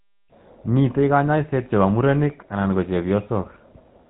Mitei kanyoiset che bo murenik anan ko chepyosok